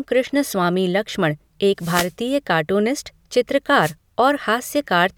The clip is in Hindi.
कृष्णस्वामी लक्ष्मण एक भारतीय कार्टूनिस्ट, चित्रकार और हास्यकार